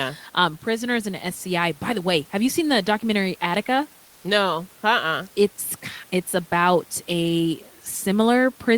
Yeah. Um, prisoners in SCI FBI. By the way, have you seen the documentary Attica? No, uh uh-uh. It's it's about a similar prison